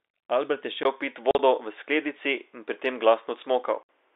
Albert je šel pit vodo v skledici in pri tem glasno cmokal.